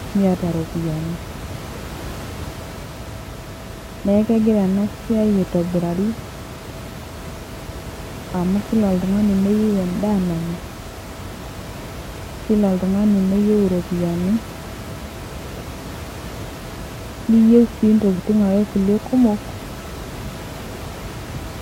miata iropiyiani neeku kegira ena siai aitobirari amu kila oltung'ani neyieu endaa nanya kila oltung'ani neyieu iropiyiani niyieu ake ntokitin kulie kumok